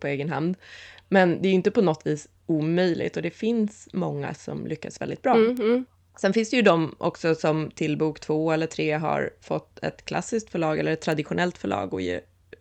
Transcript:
på egen hand. Men det är ju inte på något vis omöjligt och det finns många som lyckas väldigt bra. Mm -hmm. Sen finns det ju de också som till bok två eller tre har fått ett klassiskt förlag eller ett traditionellt förlag och ge